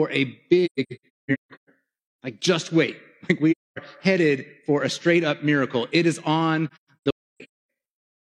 for a big miracle. Like, just wait. Like we headed for a straight up miracle. It is on the way.